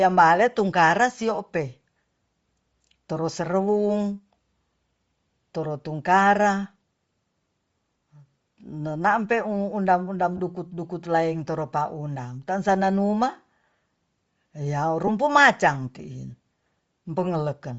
sawiabale tungkara siaope toroserewung torotungkara nonampeu undang-undang dukut-dukut laeng tansananuma ya rumpu macang tiin empengeleken